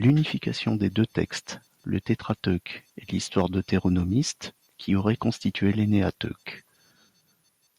l'unification des deux textes, le Tétrateuque et l'histoire deutéronomiste, qui aurait constitué l'Ennéateuque.